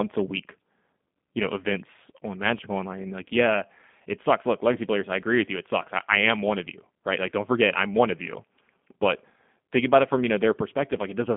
a week, you know, events on Magical Online. And like, yeah, it sucks. Look, legacy players, I agree with you. It sucks. I, I am one of you, right? Like, don't forget, I'm one of you. But think about it from you know their perspective like it just